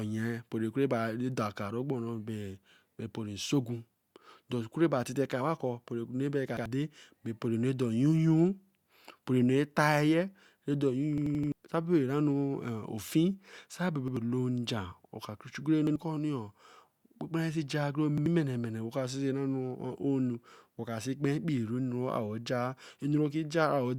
dakar kun ogberonye. Anura kija oo